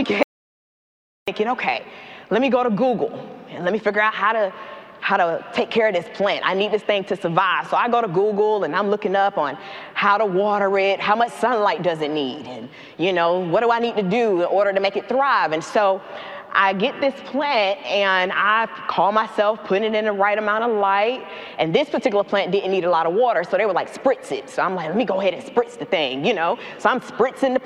gave thinking, okay, let me go to Google and let me figure out how to how to take care of this plant. I need this thing to survive. So I go to Google and I'm looking up on how to water it, how much sunlight does it need, and you know, what do I need to do in order to make it thrive? And so I get this plant and I call myself putting it in the right amount of light. And this particular plant didn't need a lot of water, so they were like, spritz it. So I'm like, let me go ahead and spritz the thing, you know? So I'm spritzing the